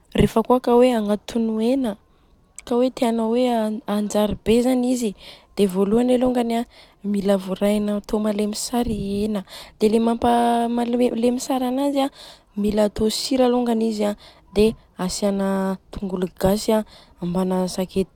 Rehefa kôa ka hoe agnatono hena, ka hoe tianô heo anjary be zany izy dia voaloany alôngany an, mila vorahina atô malemy tsara i hena, dia le mampalemy tsara ananjy an mila atô sira alôngany izy a dia asiagna tongolo gasy a mbana saketany